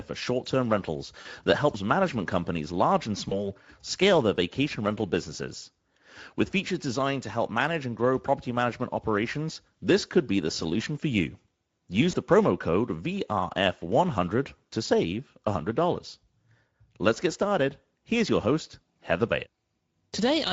for short term rentals that helps management companies, large and small, scale their vacation rental businesses. With features designed to help manage and grow property management operations, this could be the solution for you. Use the promo code VRF100 to save $100. Let's get started. Here's your host, Heather Bayer. Today I